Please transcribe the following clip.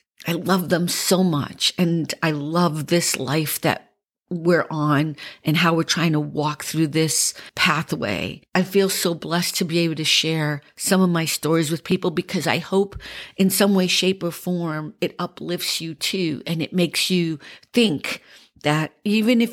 I love them so much. And I love this life that we're on and how we're trying to walk through this pathway. I feel so blessed to be able to share some of my stories with people because I hope in some way, shape or form, it uplifts you too. And it makes you think that even if